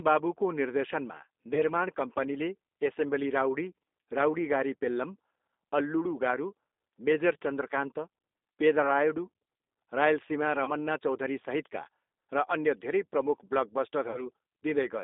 बाबुको निर्देशनमा, निर्माण कम्पनीले assembly rowdy, Rowdygari Pellam, Alludu Garu, major Chandrakanth, Pedarayudu, Rayalaseema Ramanna चौधरीसहितका र अन्य धेरै प्रमुख ब्लकबस्टरहरू दिँदै गयो।